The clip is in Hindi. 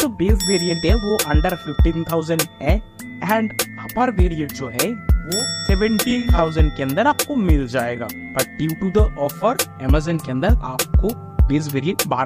जो बेस वेरिएंट है वो अंडर फिफ्टीन थाउजेंड है एंड अपर वेरिएंट जो है वो सेवेंटीन थाउजेंड के अंदर आपको मिल जाएगा but due to the offer Amazon के अंदर आपको बेस वेरियंट बारह